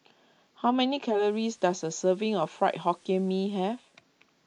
how many calories does a serving of Fried Hokkien Mee have